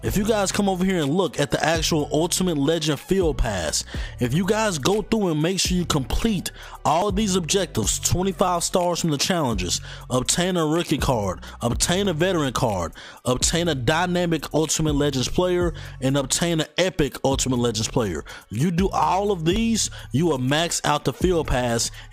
if you guys come over here and look at the actual Ultimate Legend Field Pass, if you guys go through and make sure you complete all these objectives, 25 stars from the challenges, obtain a rookie card, obtain a veteran card, obtain a dynamic Ultimate Legends player, and obtain an epic Ultimate Legends player. You do all of these, you will max out the field pass,